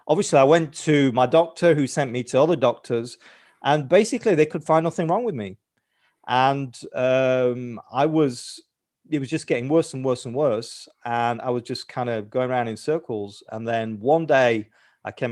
obviously, I went to my doctor, who sent me to other doctors, and basically they could find nothing wrong with me. And um, I was it was just getting worse and worse and worse. And I was just kind of going around in circles. And then one day I came